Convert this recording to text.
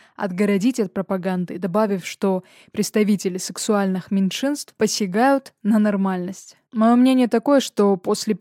отгородить от пропаганды, добавив, что представители сексуальных меньшинств посягают на нормальность. Мое мнение такое, что после